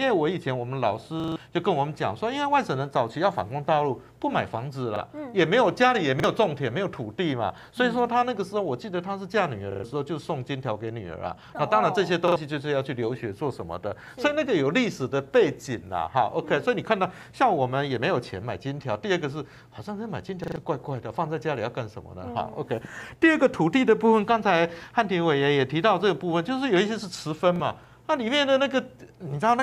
为我以前我们老师就跟我们讲说，因为外省人早期要反攻大陆，不买房子了，嗯，也没有家里也没有种田，没有土地嘛，所以说他那个时候，我记得他是嫁女儿的时候就送金条给女儿啊。那当然这些东西就是要去留学做什么的，所以那个有利。历史的背景啦，哈，OK，所以你看到像我们也没有钱买金条，第二个是好像人买金条是怪怪的，放在家里要干什么呢？哈，OK，第二个土地的部分，刚才汉庭委员也提到这个部分，就是有一些是持分嘛。那里面的那个，你知道那